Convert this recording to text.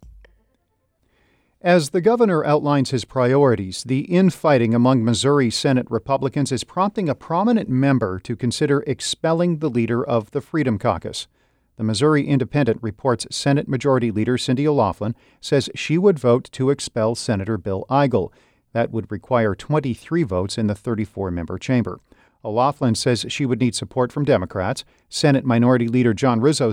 As the governor outlines his priorities, the infighting among Missouri Senate Republicans is prompting a prominent member to consider expelling the leader of the Freedom Caucus. The Missouri Independent reports Senate Majority Leader Cindy O'Laughlin says she would vote to expel Senator Bill Eigel. That would require 23 votes in the 34 member chamber. O'Laughlin says she would need support from Democrats. Senate Minority Leader John Rizzo